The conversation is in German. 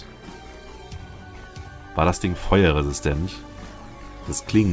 War das Ding feuerresistent? Das Klingending